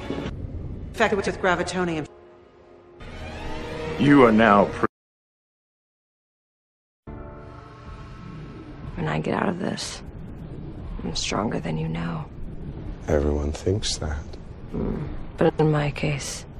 infected with gravitonium. You are now When I get out of this, I'm stronger than you know. Everyone thinks that. Mm. But in my case,